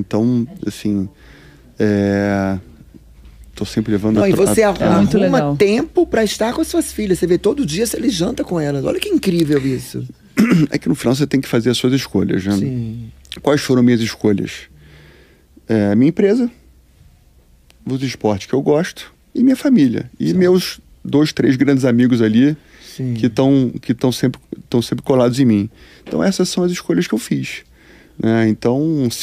Então, assim, é... Tô sempre levando Não, a... e você arruma, arruma tempo para estar com as suas filhas. Você vê todo dia se ele janta com elas. Olha que incrível isso. é que no final você tem que fazer as suas escolhas, né? Sim. Quais foram minhas escolhas? É, minha empresa, os esportes que eu gosto e minha família. E Sim. meus dois, três grandes amigos ali Sim. que estão que sempre, sempre colados em mim. Então essas são as escolhas que eu fiz. Né? Então, se